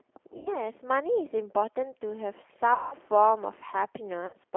yes money is important to have some form of happiness